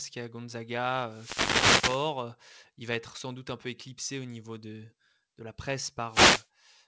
qu'il y a Gonzaga euh, qui est très fort. Il va être sans doute un peu éclipsé au niveau de, de la presse par, euh,